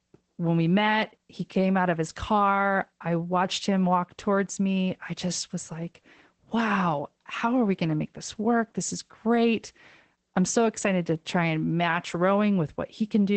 when we met, he came out of his car. I watched him walk towards me. I just was like, wow, how are we going to make this work? This is great. I'm so excited to try and match rowing with what he can do